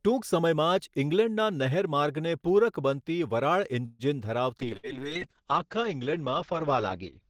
ટૂંક સમયમાં જ ઈંગ્લેન્ડના નહેરમાર્ગને પૂરક બનતી વરાળ એન્જિન ધરાવતી રેલ્વે આખા ઈંગ્લેન્ડમાં ફરવા લાગી.